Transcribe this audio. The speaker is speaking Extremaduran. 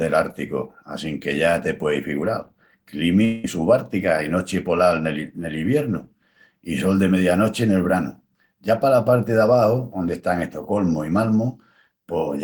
árticu, assinque ya te pueis figural, climi subártica i nochi polal nel i... nel iviernu i sol de meyanochi nel branu. Ya pala parti d'abaxu, ondi están Estocolmu i Malmo, pos